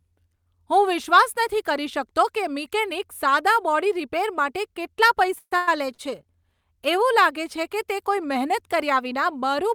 હું વિશ્વાસ નથી કરી શકતો કે મિકેનિક સાદા બોડી રિપેર માટે કેટલા પૈસા લે છે! એવું લાગે છે કે તે કોઈ મહેનત કર્યા વિના મારું